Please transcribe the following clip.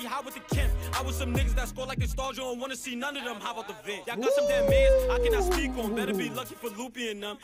high with the Kemp. I was some niggas that score like a star, you don't wanna see none of them. How about the vent? Y'all got some damn mans I cannot speak on. Better be lucky for Loopy and them.